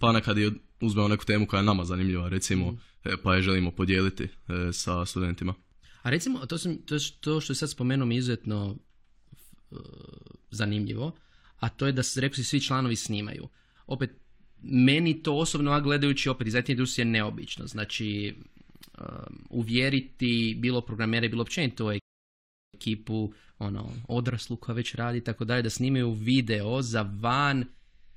pa nekad i uzmemo neku temu koja je nama zanimljiva, recimo, mm. pa je želimo podijeliti sa studentima. A recimo, to, sam, to, što sad spomenuo mi izuzetno zanimljivo, a to je da se rekli svi članovi snimaju. Opet meni to osobno, a gledajući opet iz IT industrije, neobično. Znači, um, uvjeriti bilo programere, bilo općenito ekipu, ono, odraslu koja već radi i tako dalje, da snimaju video za van